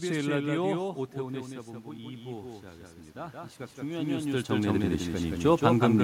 제1라디오 오태훈의 시사본부 2부 시작하겠습니다. 이 시각 중요한 뉴스들 정리해드리는 시간이죠. 방금